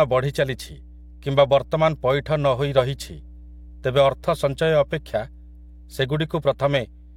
ବଢ଼ିଚାଲିଛି, କିମ୍ବା ବର୍ତ୍ତମାନ ପଇଠ ନହୋଇ ରହିଛି, ତେବେ ଅର୍ଥ ସଞ୍ଚୟ ଅପେକ୍ଷା ସେଗୁଡ଼ିକୁ ପ୍ରଥମେ